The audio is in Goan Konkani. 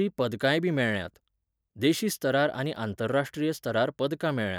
पदकांयबी मेळ्ळ्यांत. देशी स्तरार आनी आंतरराष्ट्रीय स्तरार पदकां मेळ्ऴ्यांत.